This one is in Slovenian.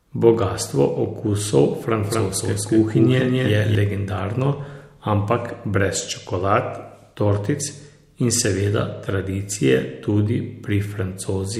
Bogastvo okusov francoske kuhinje je legendarno, ampak brez čokolad, tortic in seveda tradicije tudi pri Francozih